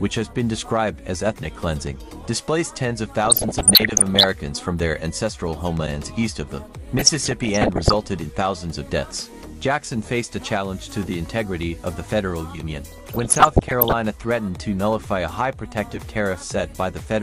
which has been described as ethnic cleansing, displaced tens of thousands of Native Americans from their ancestral homelands east of the Mississippi and resulted in thousands of deaths. Jackson faced a challenge to the integrity of the federal union when South Carolina threatened to nullify a high protective tariff set by the federal